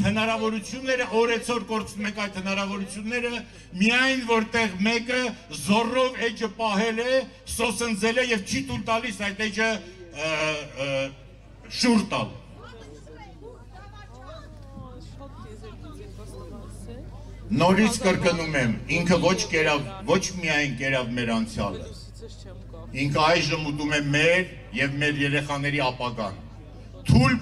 հնարավորությունները, օրեցօր կորցնում ենք այդ հնարավորությունները, միայն որտեղ մեկը զորով էջը պահել է, սոսնձել է եւ չի տուլ տալիս այդ էջը շուր տալ։ Նորից կրկնում եմ, ինքը ոչ կերավ, ոչ միայն կերավ մեր անցյալը։ Ինքը այժմ ուտում է մեր եւ մեր երեխաների ապագան թույլ